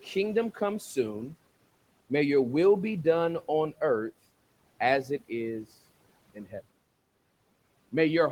kingdom come soon. May your will be done on earth as it is in heaven. May your